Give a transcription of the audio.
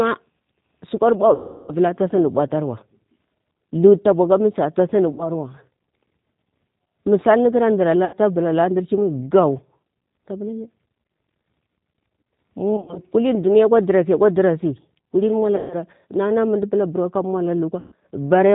kavula tasin ɓautarwa misalni ɗaralan ta pilla dnar gwa ta pula ya kulini duniya akwa ɗarasi nan na mu mda pila ka maula lukwa barema